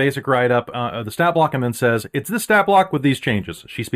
basic write up, uh, uh, the stat block, and then says it's this stat block with these changes. She speaks